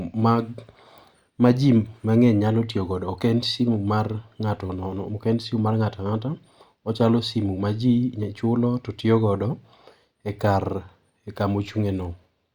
mag maji mang'eny nyalo tiyo godo ok en sim mar ng'ato nono ok en sim mar ng'ata ang'ata ochalo simu maji chulo to tiyogodo ekar ekamochung'e no